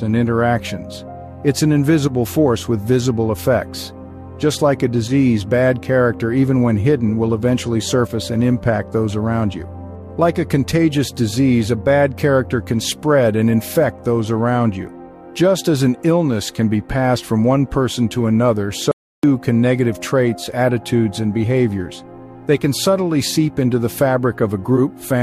and interactions. It's an invisible force with visible effects. Just like a disease, bad character, even when hidden, will eventually surface and impact those around you. Like a contagious disease, a bad character can spread and infect those around you. Just as an illness can be passed from one person to another, so too can negative traits, attitudes, and behaviors. They can subtly seep into the fabric of a group,